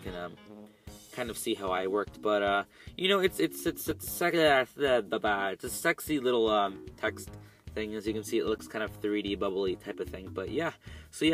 can um, kind of see how I worked. But uh, you know, it's it's it's it's sexy. Uh, it's a sexy little um, text thing. As you can see, it looks kind of 3D bubbly type of thing. But yeah, so yeah,